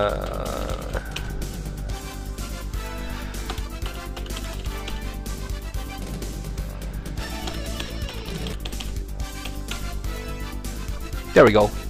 there we go.